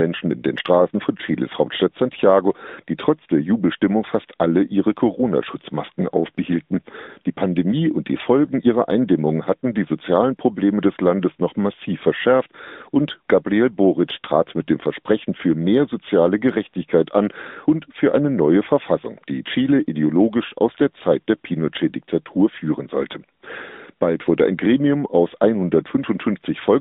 Menschen in den Straßen von Chiles Hauptstadt Santiago, die trotz der Jubelstimmung fast alle ihre Corona-Schutzmasken aufbehielten. Die Pandemie und die Folgen ihrer Eindämmung hatten die sozialen Probleme des Landes noch massiv verschärft und Gabriel Boric trat mit dem Versprechen für mehr soziale Gerechtigkeit an und für eine neue Verfassung, die Chile ideologisch aus der Zeit der Pinochet-Diktatur Diktatur führen sollte. Bald wurde ein Gremium aus 155